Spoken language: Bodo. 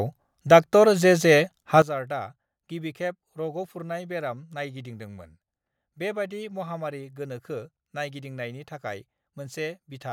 डॉ. जे.जे. ह'जॉर्टआ गिबिखेब रग'फुरनाय बेराम नायगिदिंदोंमोन, बेबादि महामारी गोनोखो नायगिदिंनायनि थाखाय मोनसे बिथा